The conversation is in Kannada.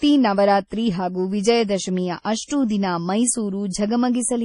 ನವರಾತ್ರಿ ಹಾಗೂ ವಿಜಯದಶಮಿಯ ಅಷ್ಟೂ ದಿನ ಮೈಸೂರು ಝಗಮಗಿಸಲಿದೆ.